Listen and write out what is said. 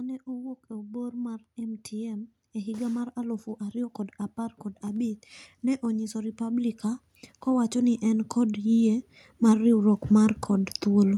mane owuok e bod mar MTM ehiga mar alufu ariyo kod apar kod abich ne onyiso Propublica kowacho ni en kod yie ni riwruok ne ni kod thuolo.